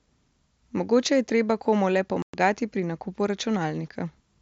Mogoče je treba komu le pomagati pri nakupu računalnika.